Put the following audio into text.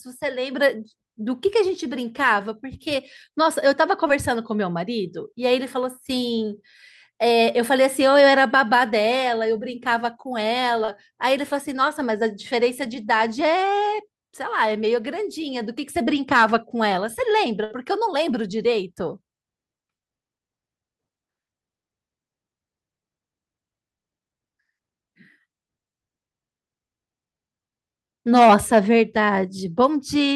você lembra do que que a gente brincava, porque, nossa, eu tava conversando com meu marido, e aí ele falou assim, é, eu falei assim, oh, eu era babá dela, eu brincava com ela, aí ele falou assim, nossa, mas a diferença de idade é, sei lá, é meio grandinha, do que que você brincava com ela? Você lembra? Porque eu não lembro direito. Nossa, verdade. Bom